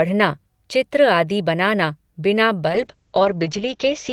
पढ़ना, चित्र आदि बनाना, बिना बल्ब, और बिजली के